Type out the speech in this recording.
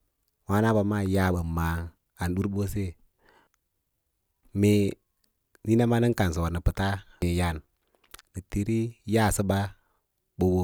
mara hamɓa maa yaꞌa ɓən maꞌâ anɗuubose niĩ na ma nən kansəya nə pəts seẽ ya’an, nə tiri yaꞌa səɓa ɓə wo,